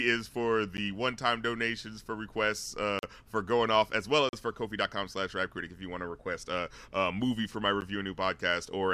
is for the one time donations for requests for going off, as well as for ko-fi.com slash rap critic if you want to request a, a, movie for my review a new podcast or